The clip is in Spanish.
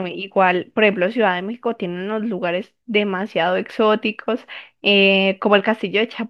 igual, por ejemplo, Ciudad de México tiene unos lugares demasiado exóticos, eh, como el castillo de